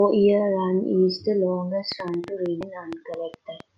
four-year run is the longest run to remain uncollected.